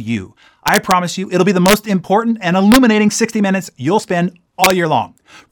you. I promise you, it'll be the most important and illuminating 60 minutes you'll spend all year long